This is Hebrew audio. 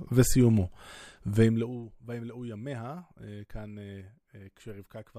וסיומו. וימלאו, לא ימיה, אה, כאן אה, אה, כשרבקה כבר